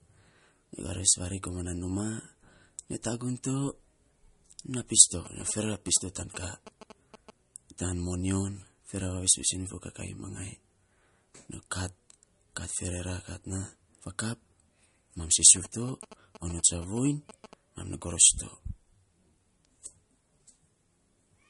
nyo goros varik, koman na numaa. Nyo tagun to, nyo na pis to nan ferera pis to tan ka tan moyon, ferera vavis fiisen men fo kakaii mangai nyo kat kat ferea, kat naa kap mam sisiuf to onots a voiny mam nai goros to.